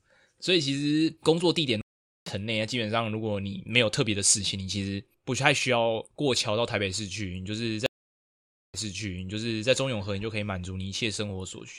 所以其实工作地点如城内，基本上如果你没有特别的事情，你其实不太需要过桥到台北市区。你就是在中永和，你就可以满足你一切生活所需。